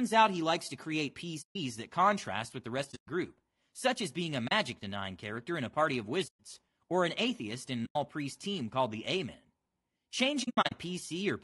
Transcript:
out he likes to create PCs that contrast with the rest of the group, such as being a magic denying character in a party of wizards, or an atheist in an all priest team called the Amen. Changing my PC or